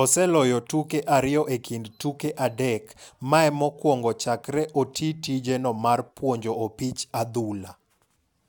Oseloye tuke ariyo e kind tuke adek mae mokwongo chakre oti tije no mar puonjo opich adhula.